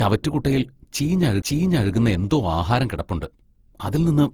ചവറ്റുകുട്ടയിൽ ചീഞ്ഞഴുകുന്ന എന്തോ ആഹാരം കിടപ്പുണ്ട്, അതിൽ നിന്ന്